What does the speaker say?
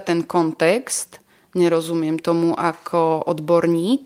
ten kontext, nerozumiem tomu ako odborník